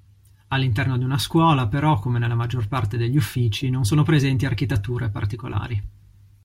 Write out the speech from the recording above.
All'interno di una scuola però, come nella maggior parte degli uffici, non sono presenti architetture particolari.